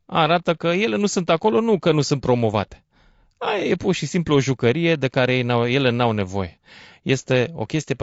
arată că ele nu sunt acolo, nu că nu sunt promovate. Aia e pur și simplu o jucărie de care ei au ele n-au nevoie. Este o chestie pe